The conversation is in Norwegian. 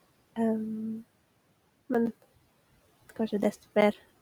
Men kanskje desto mer